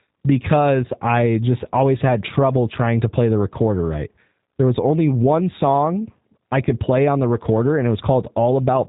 because I just always had trouble trying to play the recorder right. There was only one song I could play on the recorder, and it was called All About